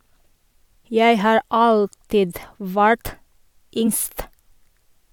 Jeg har alltid vært yngst.